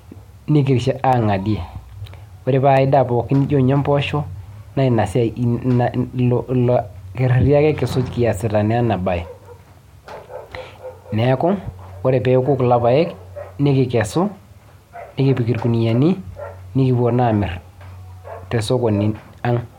nikirishie aang'adie aidaa pookin nijo mboosho naa ina siai, ilo kerreti naa kisuj kiasita ake ina bae. Neeku, ore peoku kulo paek nikikesu, nikipik irkunuyiani, nikipwo naa aamirr te sokoni ang'